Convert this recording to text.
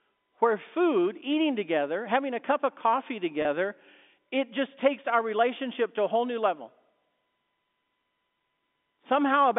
where food, eating together, having a cup of coffee together, it just takes our relationship to a whole new level. Somehow,